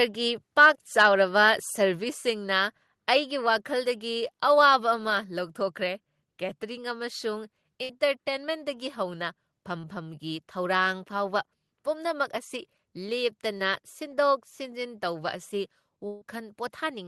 ꯄꯥꯛ ꯆꯥꯎꯔꯕ ꯁꯔꯕꯤꯁꯁꯤꯡꯅ ꯑꯩꯒꯤ ꯋꯥꯈꯜꯗꯒꯤ ꯑꯋꯥꯕ ꯑꯃ ꯂꯧꯊꯣꯛꯈꯔꯦ, ꯀꯦꯇꯔꯤꯡ ꯑꯃꯁꯨꯡ ꯑꯦꯟꯇꯔꯇꯦꯟꯃꯦꯟꯠꯇꯒꯤ ꯍꯧꯅ ꯐꯝꯐꯝꯒꯤ ꯊꯧꯔꯥꯡ ꯐꯥꯎꯕ, ꯄꯨꯝꯅꯃꯛ ꯑꯁꯤ ꯂꯦꯞꯇꯅ ꯁꯤꯟꯗꯣꯛ ꯁꯤꯟꯖꯤꯟ ꯇꯧꯕ ꯑꯁꯤ ꯋꯥꯈꯟ ꯄꯣꯊꯥꯅꯤꯡꯉꯥꯏ